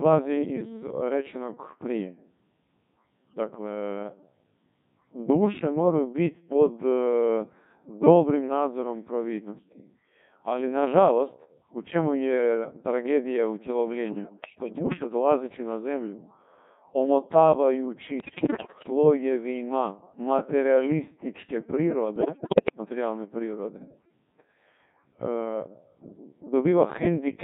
proizlazi iz rečenog prije. Dakle, duše moraju biti pod e, dobrim nadzorom providnosti. Ali, nažalost, u čemu je tragedija utjelovljenja? Što duša dolazići na zemlju, omotavajući se slojevima materialističke prirode, Materialne prirode, e, dobiva hendikep